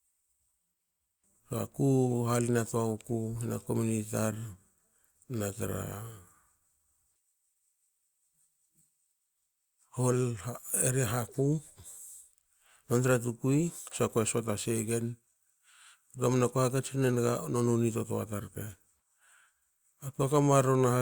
Aku halina toaguku hna komuniti haku nontra tukui so akue sota sei egen ktomna ko hakatsinenga noniu nitotoa tar rke tuakua marro nahas